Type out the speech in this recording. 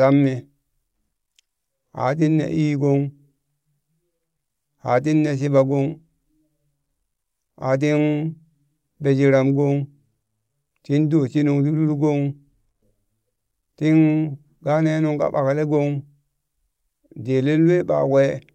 shammi, atin ne ii gong, atin ne shiɓɓa gong, atin be jiram gog, tin do shi nung ti lul gon, tin ga ne nungka ɓakle gong, delen lue ɓakwe,